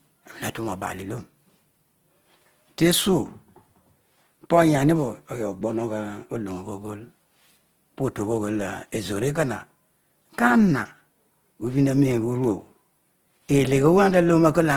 anina tu mobal iloro tesuo po oyani obho oghi ogba ohogho olop obho oyhool, potuobho oghool ezoor ekoha kana ibhin aromi obho inuobho elegh obho ana taloghoro akol